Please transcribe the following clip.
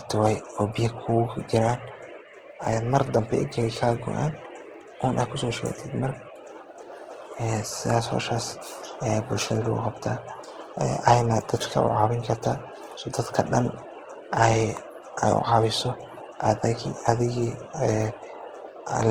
waay oo biya kugujiraan ayaay mardamba egaay kaa goaan inaada kusoo shuwatid waay sidaas ayaay bulshada hoshaas loogu qabtaa ayna dadka ucaawin kartaa si aay dadka dan aay ucaawiso, adiga